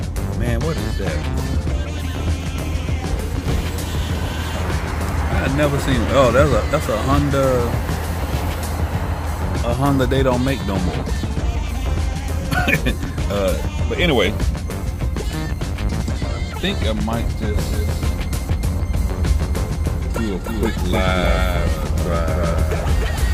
Man, what is that? never seen it. Oh, that's a that's a Honda. A Honda they don't make no more. uh, but anyway, I think I might just do a quick live uh, drive